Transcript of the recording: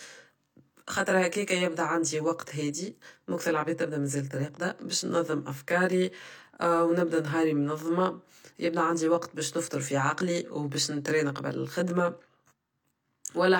خطرها كيكا يبدا عندي وقت هادي موكل عبيد تبدا من زي الطريق هيكذا بيش ننظم أفكاري ونبدا نهاري منظمة يبدا عندي وقت بيش نفطر في عقلي وبيش نترين قبل الخدمة ولا